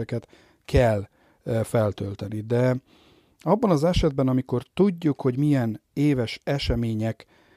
kell feltölteni. De abban az esetben, amikor tudjuk, hogy milyen éves események